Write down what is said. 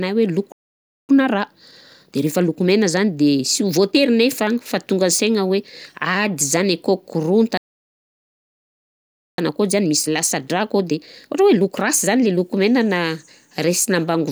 hoe lokona rà. De rehefa loko mena zany de sy ho voatery nefa an fa tonga ansaigna hoe ady zany akô, korontagna akô, zany misy lasa-drà akô, ôhatra hoe loko rasy zany e loko mena na raisina